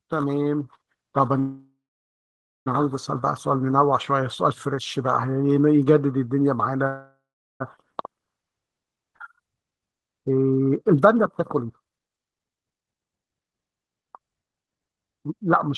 تمام طب انا عايز اسال بقى سؤال منوع شويه سؤال فريش بقى يعني يجدد الدنيا معانا إيه الباندا بتاكل ايه؟ لا مش